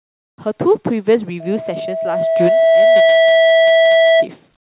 her two previous review sessions last June and November had been positive